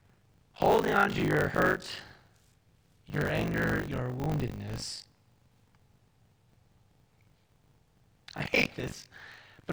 Holding on to your hurt, your anger, your woundedness. I hate this. But